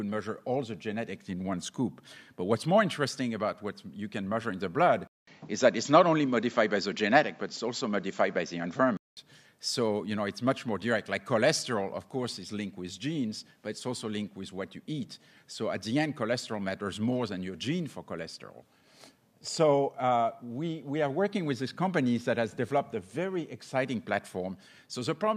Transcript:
measure all the genetics in one scoop. But what's more interesting about what you can measure in the blood is that it's not only modified by the genetic, but it's also modified by the environment. So, you know, it's much more direct. Like cholesterol, of course, is linked with genes, but it's also linked with what you eat. So at the end, cholesterol matters more than your gene for cholesterol. So uh, we, we are working with this company that has developed a very exciting platform. So the problem